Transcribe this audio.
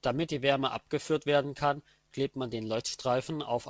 Damit die Wärme abgeführt werden kann, klebt man den Leuchtstreifen auf